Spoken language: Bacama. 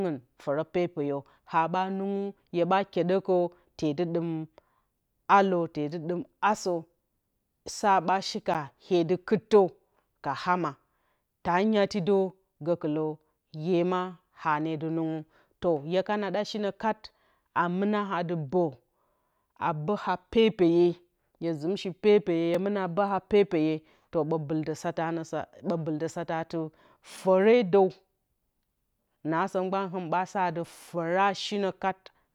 fǝrǝ pepeyǝ haɓa nɨnggu hyeɓa kyedǝkǝ tee dɨ ɗɨm alǝ tee dɨ ɗim asǝ sa ɓa shika hyeɗi kuttǝ ka ama taa nyatidǝw ka ma gǝkɨlǝ ye ma hane dɨ nɨnggu to hye kana ɗa shinǝ kat a mɨna adɨ bǝ a bǝ ha pepeye hye zɨmshi pepeye hye mɨna bú ha pepeye to ɓo bɨldǝ sata adɨ fǝredǝw nasǝ mgban hɨn ɓa satɨ fǝra shinǝ kat